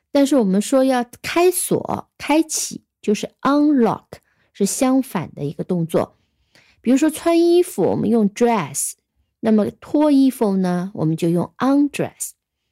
但是我们说要开锁、开启就是 unlock，是相反的一个动作。比如说穿衣服，我们用 dress，那么脱衣服呢，我们就用 undress。